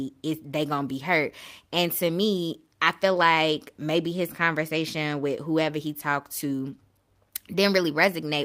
it's they gonna be hurt. And to me, I feel like maybe his conversation with whoever he talked to didn't really resonate